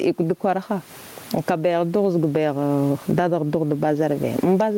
ikwada waraha kabaighdugh zgabayagh dadaghdughda baza rve